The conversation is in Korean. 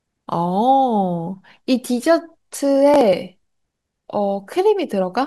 어, 이 디저트에 어, 크림이 들어가?